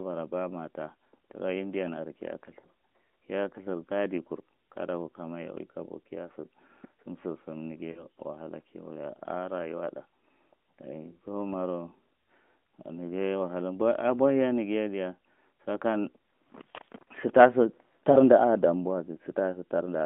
bara bamata thika indian kiya khtura kiya khtra gadi kur kada ku kiya udi kobo kiya sukum sir suma neghiye wahala kiwuri aka rayuwa tha dachi zuwu marau neghiye wahala sitasa tarda a’a damboa ghi